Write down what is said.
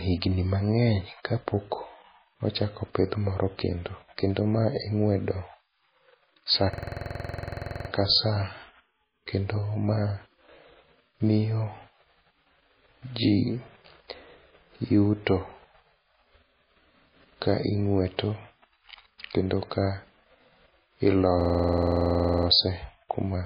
higni mang'eny kapok ochak opidh moro kendo, kendo mae ing'wedo saa ka saa, kendo ma miyo jii yuto ka ing'weto kendo ka ilose kuma